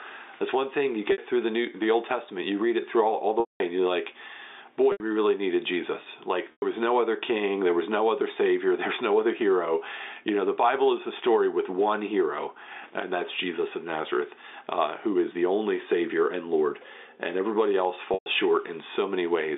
that's one thing you get through the new the Old Testament, you read it through all, all the and you're like, boy, we really needed Jesus. Like was no other king, there was no other savior, there's no other hero. You know, the Bible is a story with one hero, and that's Jesus of Nazareth, uh, who is the only savior and Lord and everybody else falls short in so many ways.